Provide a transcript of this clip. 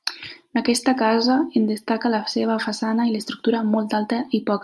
D'aquesta casa en destaca la seva façana i l'estructura molt alta i poc